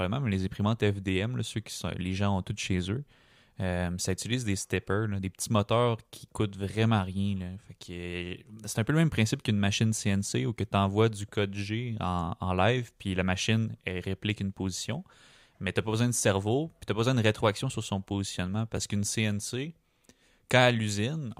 probablement, mais les imprimantes FDM, ceux qui sont, les gens ont toutes chez eux, euh, ça utilise des steppers, des petits moteurs qui coûtent vraiment rien. Euh, c'est un peu le même principe qu'une machine CNC où tu envoies du code G en, live, puis la machine elle réplique une position. Mais tu n'as pas besoin de cerveau, puis tu n'as pas besoin de rétroaction sur son positionnement parce qu'une CNC, qu'à l'usine,